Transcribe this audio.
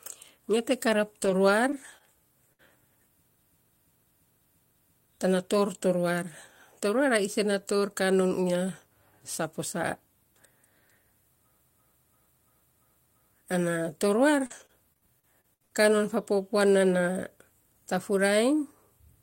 Nyo te karap toruar, tana torr toruar. Toruar a isen na torr kaa non uya saposa, ana toruar kaa non fapopuan nan na tafurainy,